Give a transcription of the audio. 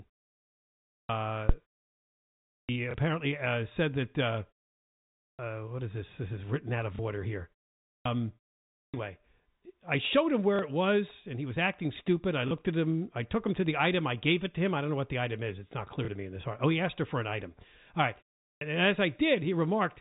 uh, he apparently uh, said that. Uh, uh, what is this? This is written out of order here. Um, anyway, I showed him where it was, and he was acting stupid. I looked at him. I took him to the item. I gave it to him. I don't know what the item is. It's not clear to me in this heart. Oh, he asked her for an item. All right. And, and as I did, he remarked,